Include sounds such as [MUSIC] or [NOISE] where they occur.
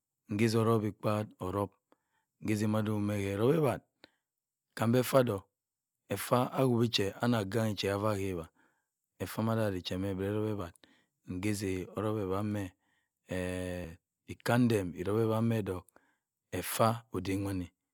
odeh. [HESITATION] [UNINTELLIGIBLE] efa akwu-wi che enag agaghe ke mah kewa ekadem erowa ewat mma odok effa o de wanne,